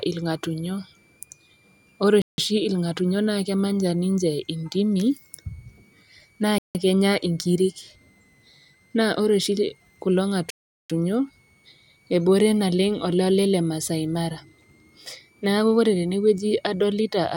ilg'atunyo , ore oshi ilg'atunyo naake emanya ninche intimi naakenya ninche inkirik, naa ore oshi kulo ngatunyo ebore naleng' olale le Maasai mara. Neaku ore tene wueji kadolita